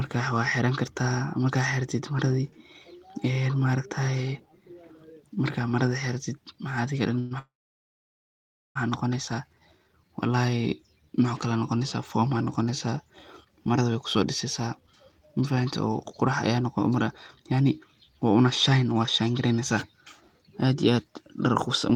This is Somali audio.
marka waa xiran kartaa markaad xiratid maradii, adhiga dan walahi nooc kale ayaad noqoneysa [form]ayaa noqoneysa, maradi waay kusoo diseeysa, oo qurux ayaa noqone [yaani una shine]darka marki